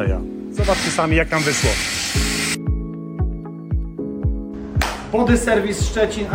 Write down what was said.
Zobaczcie sami, jak nam wyszło. Body Service Szczecin